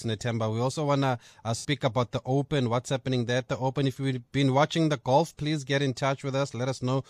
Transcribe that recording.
Snetemba. We also want to uh, speak about the Open, what's happening there at the Open. If you've been watching the golf, please get in touch with us. Let us know